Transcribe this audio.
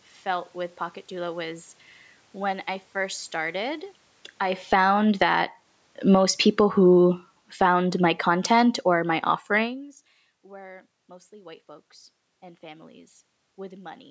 felt with Pocket Doula was when I first started, I found that most people who found my content or my offerings were mostly white folks and families with money,